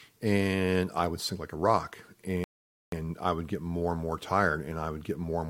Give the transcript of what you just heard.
And I would sink like a rock and I would get more and more tired and I would get more and